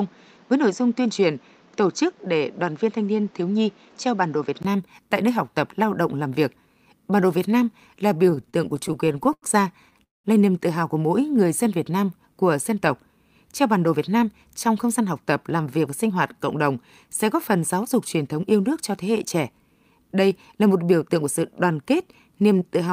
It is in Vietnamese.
với nội dung tuyên truyền tổ chức để đoàn viên thanh niên thiếu nhi treo bản đồ Việt Nam tại nơi học tập lao động làm việc. Bản đồ Việt Nam là biểu tượng của chủ quyền quốc gia, là niềm tự hào của mỗi người dân Việt Nam, của dân tộc – treo bản đồ Việt Nam trong không gian học tập, làm việc và sinh hoạt cộng đồng sẽ góp phần giáo dục truyền thống yêu nước cho thế hệ trẻ. Đây là một biểu tượng của sự đoàn kết, niềm tự hào